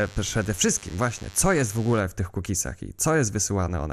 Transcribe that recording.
przede wszystkim właśnie, co jest w ogóle w tych cookiesach i co jest wysyłane o nas.